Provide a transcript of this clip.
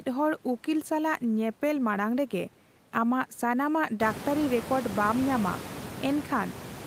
ᱢᱤᱫᱦᱚᱲ ᱩᱠᱤᱞ ᱥᱟᱞᱟᱜ ᱧᱮᱯᱮᱞ ᱢᱟᱲᱟᱝ ᱨᱮᱜᱮ ᱟᱢᱟᱜ ᱥᱟᱱᱟᱢᱟᱜ ᱰᱟᱠᱛᱟᱨᱤ ᱨᱮᱠᱚᱨᱰ ᱵᱟᱢ ᱧᱟᱢᱟ, ᱮᱱᱠᱷᱟᱱ